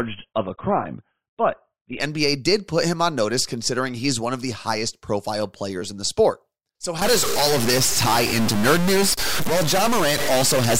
of a crime, but the NBA did put him on notice considering he's one of the highest profile players in the sport. So, how does all of this tie into nerd news? Well, Ja Morant also has